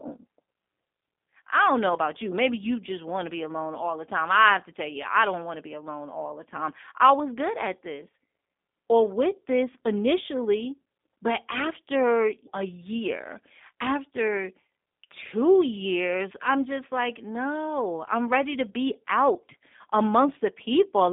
I don't know about you. Maybe you just want to be alone all the time. I have to tell you, I don't want to be alone all the time. I was good at this or with this initially, but after a year, after two years, I'm just like, no, I'm ready to be out amongst the people.